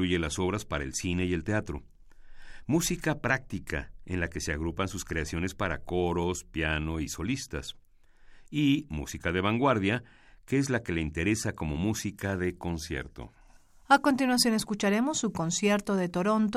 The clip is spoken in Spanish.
las obras para el cine y el teatro. Música práctica, en la que se agrupan sus creaciones para coros, piano y solistas. Y música de vanguardia, que es la que le interesa como música de concierto. A continuación escucharemos su concierto de Toronto,